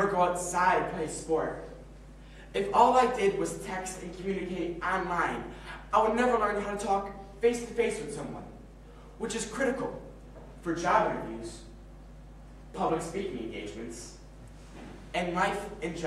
go outside play sport. If all I did was text and communicate online, I would never learn how to talk face to face with someone, which is critical for job interviews, public speaking engagements, and life in